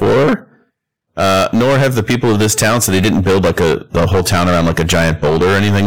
before, uh, nor have the people of this town. So they didn't build like a the whole town around like a giant boulder or anything